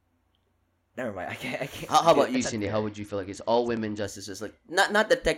never mind. I can't. I can't how, how about you, Cindy? Unfair. How would you feel like it's all women justices? Like not not the